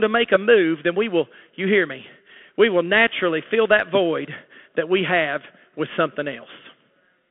to make a move, then we will, you hear me, we will naturally fill that void that we have with something else.